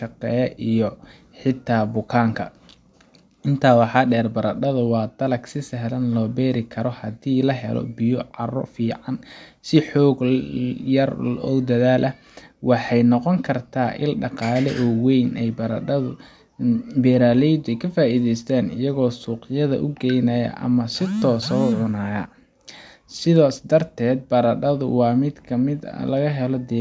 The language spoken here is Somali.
shaqeeya, iyo xitaa bukaanka. Intaa waxaa dheer, baradhada waa dalag si sahlan loo beeri karo haddii la helo biyo, carro fiican, iyo xoog yar oo dadaal ah. Waxay noqon kartaa il dhaqaale oo weyn oo ay beeraleydu ka faa’iidaystaan, iyagoo suuqyada u geynaya ama si toos ah u cuna. Sidaas darteed, baradhadu waa mid laga helo